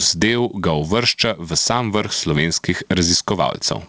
del ga uvršča v sam vrh slovenskih raziskovalcev.